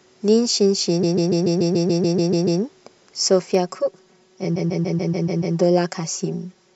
Lin Hsin Hsin Sophia Cooke and Dollah Kassim